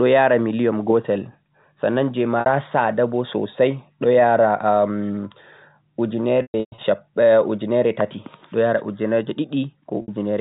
ɗon yara million gotel sannan je mara sada bo ɗon yara ujunere ɗiɗi yahugo